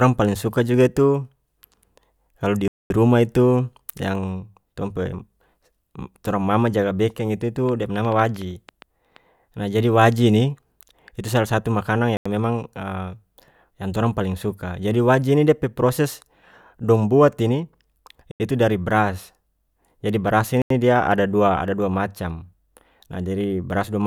torang paling suka juga itu kalu di rumah itu yang tong pe torang mama jaga bekeng itu tu dia pe nama waji nah jadi waji ini itu salah satu makanang yang memang yang torang paling suka jadi waji ini dia pe proses dong buat ini itu dari bras jadi baras ini dia ada dua ada dua macam nah jadi baras dua